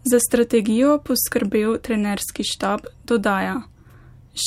Za strategijo poskrbel trenerski štab, dodaja: